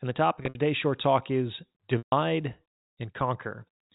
And the topic of today's short talk is divide and conquer.